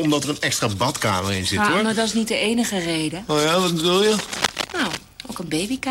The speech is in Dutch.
omdat er een extra badkamer in zit, ja, maar dat is niet de enige reden. Oh ja, wat bedoel je? Nou, ook een babykamer.